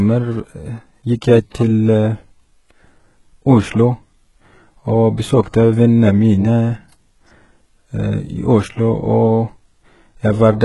sommer gikk jeg til Oslo og besøkte vennene mine i Oslo, og jeg var